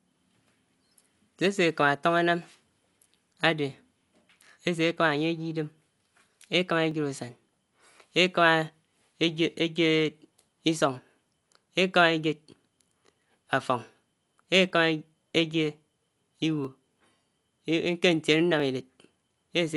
Sè èsè èkámá átóng ènàm ádè èsè kámá ányi ejiè idem èkámá èjèd usàn èkámá èjèd isòng èkámá èjèd áffóng èkámá èjèd Iwo kè ntiè nàm idéd èsè